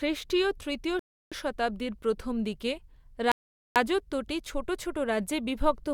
খ্রিষ্টীয় তৃতীয় শতাব্দীর প্রথম দিকে রাজত্বটি ছোট ছোট রাজ্যে বিভক্ত